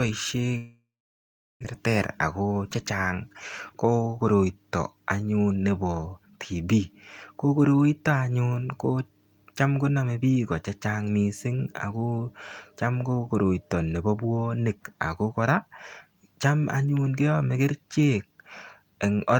kiboisien cheterter ago checheng ko koroito anyun nebo TB. Ko koroito anyun ko cham konamei biik, che chang mising ago cham ko koroito nebo bwonik ago kora, cham anyun keome kerichek eng